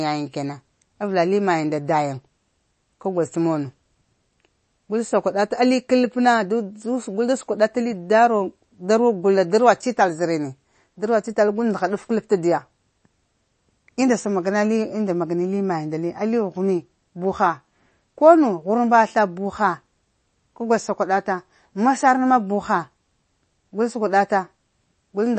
yayiŋ kenan, avəla li mayiŋ nda dayiŋ ka gol t'mono gul sakwaɗata ali kəlpi na, gul da səkwaɗa ali dar daruwa gul na darawa cital zərini, daruwa cital gul ndəha ɗaf kəlp ta diya unda maga na li unda magana li mayin nda dayiŋ. Ali ghuni buha konu ghwurmbazla buha ka gol sakwadata masar na ma buha gul səkwadata gul